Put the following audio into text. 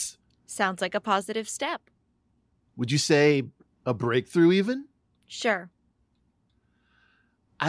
Sounds like a positive step. Would you say a breakthrough, even? Sure. I